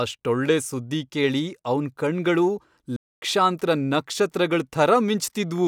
ಅಷ್ಟೊಳ್ಳೆ ಸುದ್ದಿ ಕೇಳಿ ಅವ್ನ್ ಕಣ್ಗಳು ಲಕ್ಷಾಂತ್ರ ನಕ್ಷತ್ರಗಳ್ ಥರ ಮಿಂಚ್ತಿದ್ವು.